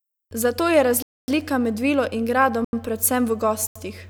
Zato je razlika med vilo in gradom predvsem v gostih!